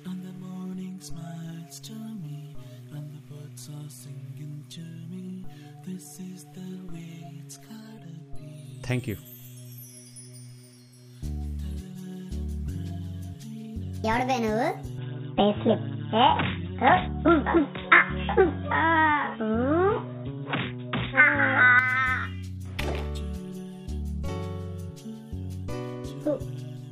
thank you ఎవడు బే నువ్వు పే స్లిప్ ఏ హలో